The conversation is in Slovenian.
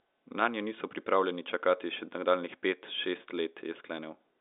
Nanje niso pripravljeni čakati še nadaljnjih pet, šest let, je sklenil.